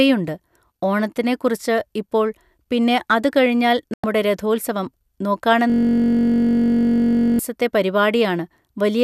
കുറേയുണ്ട് ഓണത്തിനെക്കുറിച്ച് ഇപ്പോൾ പിന്നെ അത് കഴിഞ്ഞാൽ നമ്മുടെ രഥോത്സവം നോക്കാണെന്ന് ദിവസത്തെ പരിപാടിയാണ് വലിയ